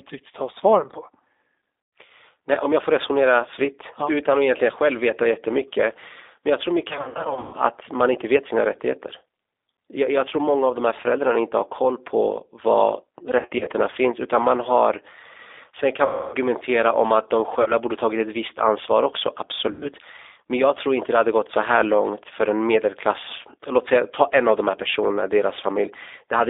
inte riktigt har svaren på. Nej, om jag får resonera fritt, ja. utan att egentligen själv veta jättemycket. Men jag tror mycket handlar om att man inte vet sina rättigheter. Jag, jag tror många av de här föräldrarna inte har koll på vad rättigheterna finns, utan man har Sen kan argumentera om att de själva borde tagit ett visst ansvar också, absolut. Men jag tror inte det hade gått så här långt för en medelklass, låt säga ta en av de här personerna, deras familj. Det hade